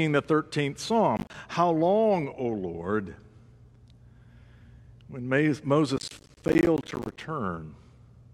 the 13th psalm How long, O Lord? When Moses failed to return,